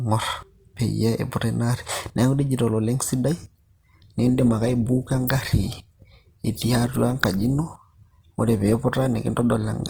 ong'or peyie iputa inaarri. Neeku digital oleng' sidai, nidim ake aibuuka egarri, itii atua enkaji ino, ore piputa, nintodol